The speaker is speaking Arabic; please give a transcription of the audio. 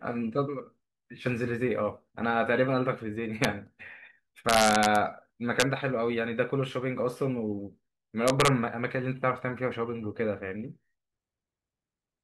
انا الشانزليزيه اه انا تقريبا قلتك في ذهني فالمكان ده حلو قوي يعني ده كله شوبينج اصلا ومن اكبر الم- الاماكن اللي انت تعرف تعمل فيها شوبينج وكده فاهمني